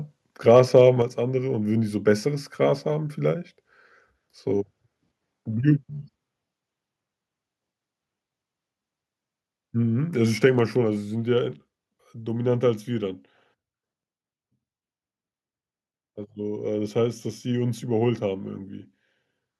Gras haben als andere und würden die so besseres Gras haben vielleicht? So. Mhm. Also ich denke mal schon, also sie sind ja dominanter als wir dann. Also, äh, das heißt, dass sie uns überholt haben irgendwie.